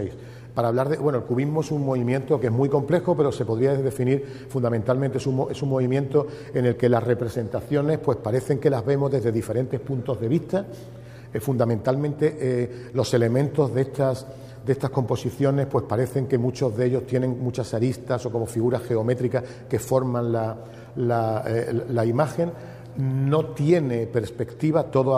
para hablar de. Bueno, el cubismo es un movimiento que es muy complejo, pero se podría definir fundamentalmente, es un, es un, movimiento en el que las representaciones, pues parecen que las vemos desde diferentes puntos de vista eh, fundamentalmente eh, los elementos de estas, de estas composiciones pues parecen que muchos de ellos tienen muchas aristas o como figuras geométricas que forman la, eh, imagen. No tiene perspectiva, todo